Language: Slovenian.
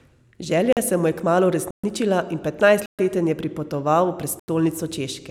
Želja se mu je kmalu uresničila in petnajstleten je pripotoval v prestolnico Češke.